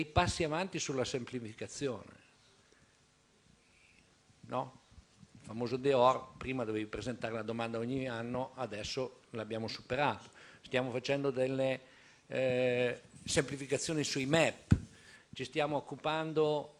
passi avanti sulla semplificazione. No? famoso Deor, prima dovevi presentare la domanda ogni anno, adesso l'abbiamo superato. Stiamo facendo delle eh, semplificazioni sui MAP, ci stiamo occupando